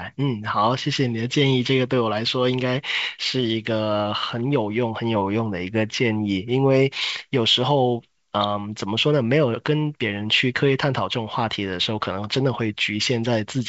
嗯，好，谢谢你的建议。这个对我来说应该是一个很有用、很有用的一个建议，因为有时候，嗯，怎么说呢？没有跟别人去刻意探讨这种话题的时候，可能真的会局限在自